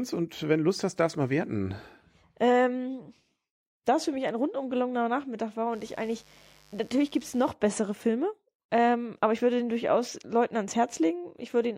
und wenn du Lust hast, darfst du mal werten. Ähm, da es für mich ein rundum gelungener Nachmittag war und ich eigentlich, natürlich gibt es noch bessere Filme, ähm, aber ich würde den durchaus Leuten ans Herz legen. Ich würde ihn